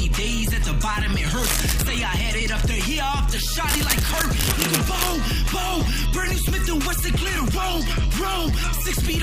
days at the bottom. It hurts. Say I had it up Leah off the like brand new Smith and Wesson glitter. six speed